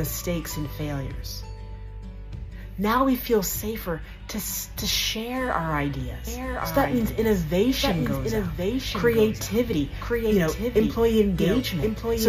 mistakes and failures, now we feel safer to, to share our ideas. So that means innovation goes up, creativity, you know, employee engagement. So